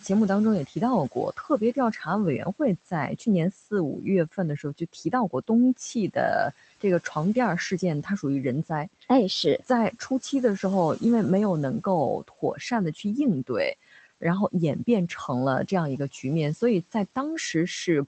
节目当中也提到过，特别调查委员会在去年四五月份的时候就提到过冬气的这个床垫事件，它属于人灾。哎，是在初期的时候，因为没有能够妥善的去应对。然后演变成了这样一个局面，所以在当时是